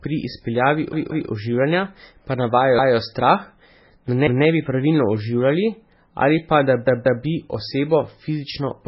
pri izpeljavi oživljanja pa navajajo strah, da ne bi pravilno oživljali ali pa da bi osebo fizično